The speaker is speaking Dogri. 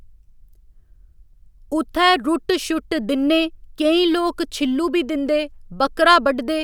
उत्थै रुट्ट शुट्ट दिन्नें केईं लोक छिल्लू बी दिंदे, बक्करा बढदे